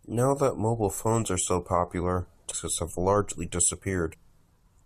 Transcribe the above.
Now that mobile phones are so popular, boxes have largely disappeared